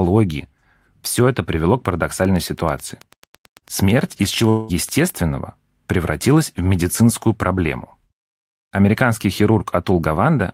Все это привело к парадоксальной ситуации. Смерть из чего-то естественного превратилась в медицинскую проблему. Американский хирург Атул Гаванда,